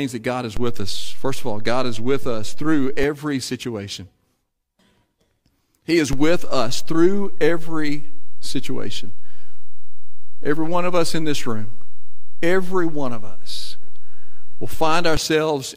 means that God is with us. First of all, God is with us through every situation. He is with us through every situation. Every one of us in this room, every one of us will find ourselves